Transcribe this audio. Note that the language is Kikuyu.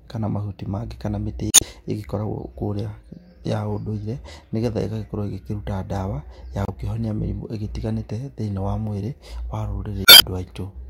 kana mahuti mangĩ kana mĩtĩ ĩgĩkoragwo kũrĩa ya ũndũire. Nĩ getha ĩgagĩkorwo ĩgĩkĩruta ndawa ya gũkĩhonia mĩrimũ ĩgĩtiganĩte thĩinĩ wa mwĩrĩ wa rũrĩrĩ-inĩ andũ aitũ.